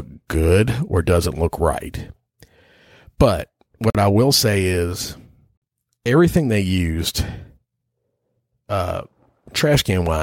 good or doesn't look right. But what I will say is everything they used, uh, trash can